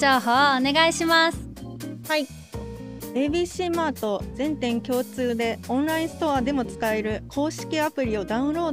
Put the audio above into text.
情報をお願いしますはい ABC マート全店共通でオンラインストアでも使える公式アプリをダウンロー